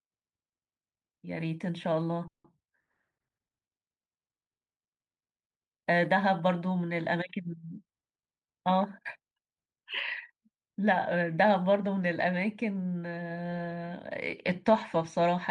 يا ريت ان شاء الله آه، دهب برضو من الاماكن اه لا دهب برضه من الأماكن آه، التحفة بصراحة